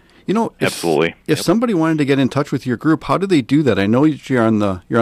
you know, if, absolutely. If yep. somebody wanted to get in touch with your group, how do they do that? I know you're on the you're